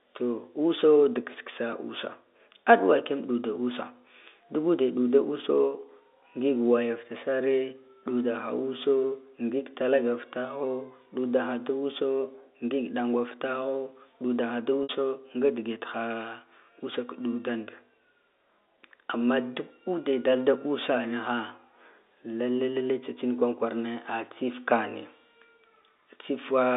To uso dig kiss kise uso a ɗuwa kiyam ɗu da usa duk ude ɗuda uso ngig waya futa sare ɗudaha uso ngig talaga futahare ɗdudaha da wo ngig dəngo fataho ɗudaha da uso nga dige daha usa ɗudanbi amma duk ude dalda usana lalle lalle tsatsin kwara kwarane tsifka niya tsifa